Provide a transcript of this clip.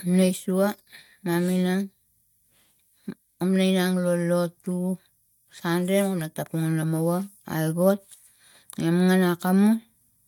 nesiua mam minang ma inang lo lotu sunde me tapungan lomava aigok nem ngan akamu